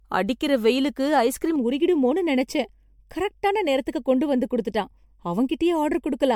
அடிக்கற வெயிலுக்கு ஐஸ்க்ரீம் உருகிடுமோன்னு நெனச்சேன்... கரெக்ட்டான நேரத்துக்கு கொண்டுவந்து குடுத்துட்டான். அவன்கிட்டயே ஆர்டர் கொடுக்கலாம்.